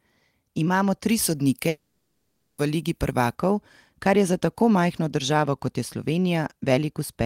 Imamo tri sodnike, v ligi prvakov, kar je za tako majhno državo, kot je Slovenija, velik uspeh.